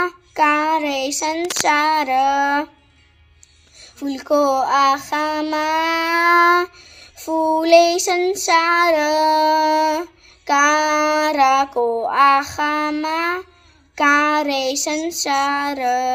काँडै संसार फुलको आँखामा फुलै संसार काँडाको आँखामा काँडै संसार